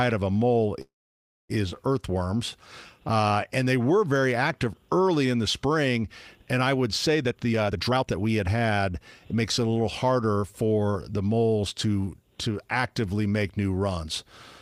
of a mole is earthworms, uh, and they were very active early in the spring. And I would say that the uh, the drought that we had had it makes it a little harder for the moles to to actively make new runs.